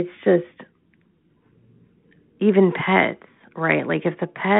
it's just even pets, right? Like if the pet